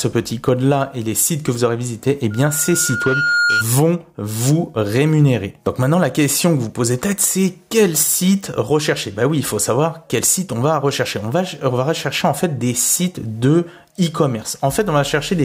ce petit code là et les sites que vous aurez visités, et eh bien ces sites web vont vous rémunérer. Donc maintenant la question que vous posez peut-être c'est quel site rechercher Bah oui, il faut savoir quel site on va rechercher. On va, rechercher en fait des sites de e-commerce. En fait, on va chercher des